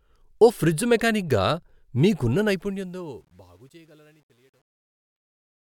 ఓ fridge మెకానిక్గా మీకున్న నైపుణ్యంతో బాగుచేయగలరని తెలియడం చాలా ఊరటగా